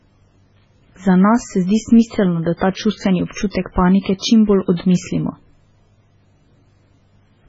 Za nas se zdi smiselno, da ta čustveni občutek panike čim bolj odmislimo.